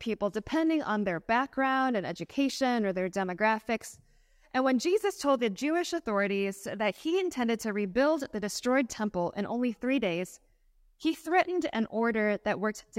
people depending on their background and education or their demographics. And when Jesus told the Jewish authorities that he intended to rebuild the destroyed temple in only three days, he threatened an order that worked to